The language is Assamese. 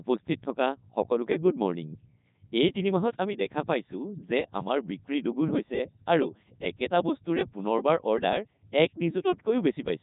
উপস্থিত থকা সকলোকে গুড মৰ্ণিং। এই তিনিমাহত আমি দেখা পাইছোঁ যে আমাৰ বিক্ৰী দুগুণ হৈছে আৰু একেটা বস্তুৰে পুনৰবাৰ অৰ্ডাৰ ১ নিযুতকৈও বেছি